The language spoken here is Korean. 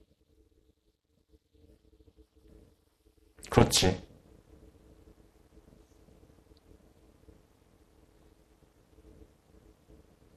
그렇지.